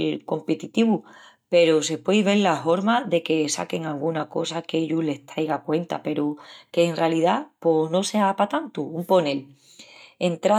competitivu, peru se puei vel la horma de que saquen anguna cosa qu'a ellus les traiga cuenta peru qu'en ralidá pos no sea pa tantu, un ponel, entrás